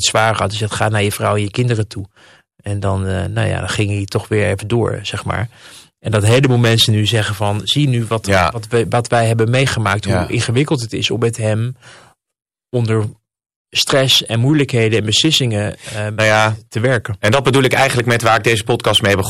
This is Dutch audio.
het zwaar had. Dus dat ga naar je vrouw en je kinderen toe. En dan, eh, nou ja, dan ging hij toch weer even door, zeg maar. En dat heleboel mensen nu zeggen van, zie nu wat, wat, wij, wat wij hebben meegemaakt, hoe ingewikkeld het is om met hem onder stress en moeilijkheden en beslissingen ehm, nou ja, te werken. En dat bedoel ik eigenlijk met waar ik deze podcast mee